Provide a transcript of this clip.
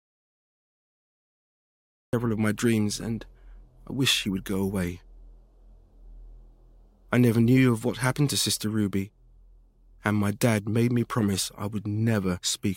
several of my dreams, and I wish he would go away. I never knew of what happened to Sister Ruby, and my dad made me promise I would never speak